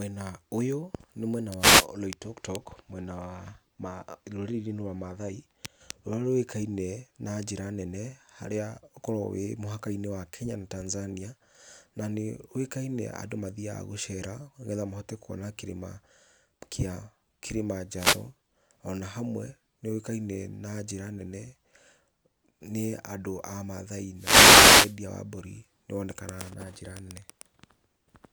Mwena ũyũ nĩ mwena wa oloitoktok, mwena wa rũrĩrĩ-inĩ rwa maathai rũrĩa rũĩkaine na njĩra nene harĩa ũkoragwo mũhaka-inĩ wa Kenya na Tanzania, na nĩ ũĩkaine andũ mathiaga gũcera, nĩgetha mahote kuona kĩrĩma kĩa Kĩrĩmanjaro, ona hamwe nĩ gũĩkaine na njĩra nene, nĩ andũ a mathai, na nĩkuo wendia wa mburi wonekanaga na njĩra nene.